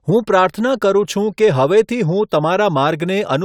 હું પ્રાર્થના કરું છું કે હવેથી હું તમારા માર્ગને